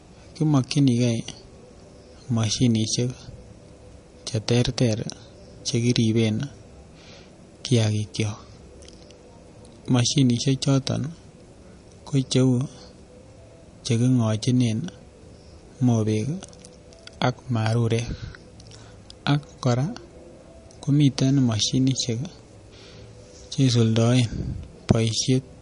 kimokinigee moshinishek cheterter chekiriben kiyagik kyok. Moshinishek choto kocheilu chekingochine mobek ak marurek ak kora komiten moshinishek cheisuldoen boishet